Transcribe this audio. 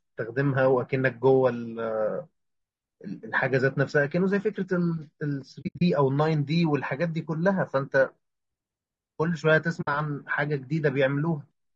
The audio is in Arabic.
وتخدمها واكنك جوه ال... ال- الحاجه ذات نفسها كأنه زي فكره ال ال 3 دي او ال 9 دي والحاجات دي كلها فانت كل شويه تسمع عن حاجه جديده بيعملوها